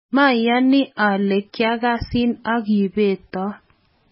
mayani ale kiakasin aki beto